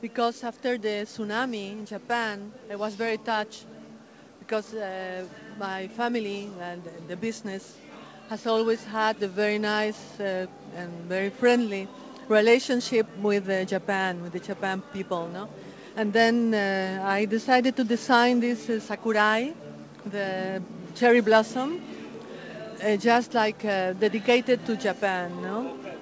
because after the tsunami in Japan, I was very touched because uh, my family and the business has always had a very nice uh, and very friendly relationship with uh, Japan, with the Japan people, no? And then uh, I decided to design this uh, sakurai, the cherry blossom, uh, just like uh, dedicated to Japan, no?